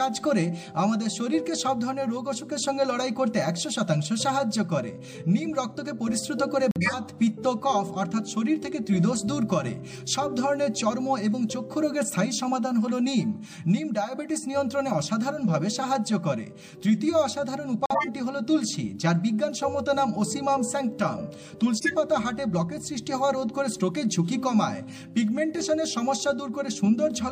কাজ করে আমাদের শরীরকে সব ধরনের রোগ অসুখের সঙ্গে লড়াই করতে একশো শতাংশ সাহায্য করে নিম রক্তকে পরিশ্রুত করে বাত পিত্ত কফ অর্থাৎ শরীর থেকে ত্রিদোষ দূর করে সব ধরনের চর্ম এবং চক্ষু রোগের স্থায়ী সমাধান হলো নিম নিম ডায়াবেটিস নিয়ন্ত্রণে অসাধারণভাবে সাহায্য করে তৃতীয় অসাধারণ উপাদানটি হলো তুলসী তুলসী যার বিজ্ঞানসম্মত নাম ওসিমাম স্যাংটাম তুলসী পাতা হাটে ব্লকের সৃষ্টি হওয়া রোধ করে স্ট্রোকের ঝুঁকি কমায় পিগমেন্টেশনের সমস্যা দূর করে সুন্দর